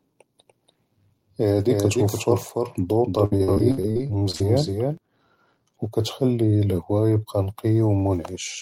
עַלַא הַדִי כַּתּוּפֶּר לְדְּווּ טַבִּיעִי וּמְזִיַאן, וְכַתְחַלִּי לְהַוַא יִבְקֵּי נַקִי וּמְנַעֵש.